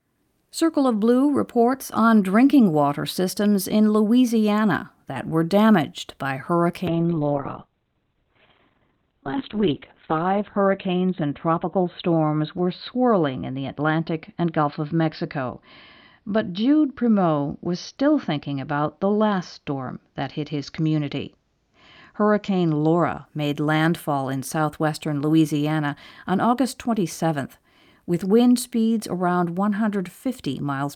Circle of Blue reports on drinking water systems in Louisiana that were damaged by Hurricane Laura. Last week, five hurricanes and tropical storms were swirling in the Atlantic and Gulf of Mexico, but Jude Primo was still thinking about the last storm that hit his community. Hurricane Laura made landfall in southwestern Louisiana on August 27th with wind speeds around 150 miles